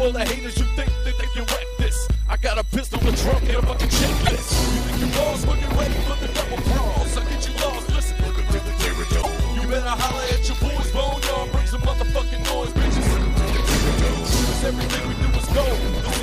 full of haters, you think that they can wreck this? I got a pistol, a trunk, and a fucking checklist. You think you are lost when you're ready for the double cross? I get you lost, listen. Welcome to the territory. You better holler at your boys, bone boneyard, bring some motherfucking noise, bitches. Welcome to the territory. Cause everything we do is gold. The